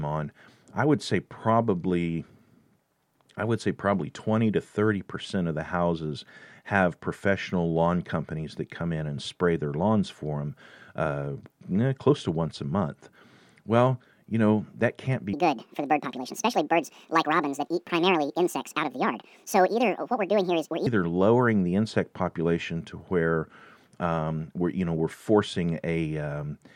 on, I would say probably I would say probably 20 to 30% of the houses have professional lawn companies that come in and spray their lawns for them uh, eh, close to once a month. Well, you know, that can't be good for the bird population, especially birds like robins that eat primarily insects out of the yard. So either what we're doing here is we're either lowering the insect population to where um, we're you know we're forcing a um,